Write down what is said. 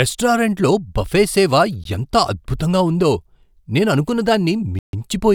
రెస్టారెంట్లో బఫే సేవ ఎంత అద్భుతంగా ఉందో, నేను అనుకున్నదాన్ని మించిపోయింది!